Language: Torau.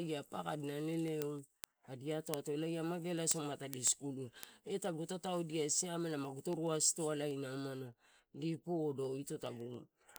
paka dai leleu adi atoato ia mageala soma tadi skuluia. Eh tagu tataodia siamela maguastoalaina umano di podo